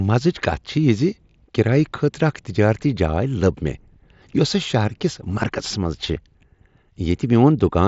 مزچ کتھ چھےٚ یہ زِ کرایہ خٲطرٕ اکھ تجٲرتی جاے لب مےٚ یوسہٕ شہر کس مرکزس منٛز چھِ ، ییٚتہ میون دٗکان